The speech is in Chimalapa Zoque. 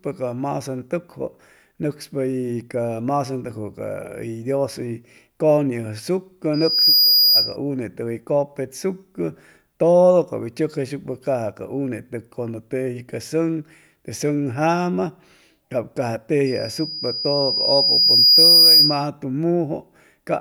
ca masan tucju nucspa y ca masan tucja ca uy dios uy caniusucu nucsucpa ca une tugay cupetsucu todo cab uy chucjay sucpa ca'ja ca une cuando teji ca sun te sun jama cab caja teji asucpa tudu ca ucupun tugay matumuju cab